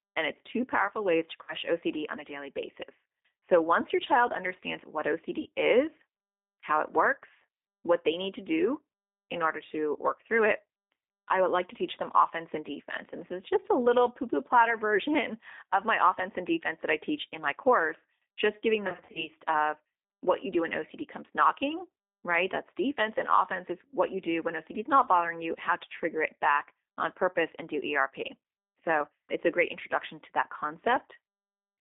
And it's two powerful ways to crush OCD on a daily basis. So once your child understands what OCD is, how it works, what they need to do in order to work through it, I would like to teach them offense and defense. And this is just a little poo poo platter version of my offense and defense that I teach in my course, just giving them a taste of what you do when OCD comes knocking, right? That's defense. And offense is what you do when OCD is not bothering you, how to trigger it back on purpose and do ERP. So it's a great introduction to that concept.